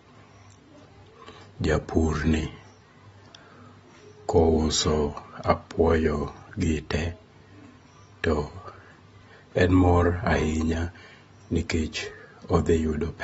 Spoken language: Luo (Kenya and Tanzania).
ja purni kouso apuoyo gite to en mor ahinya nikech odhi yudo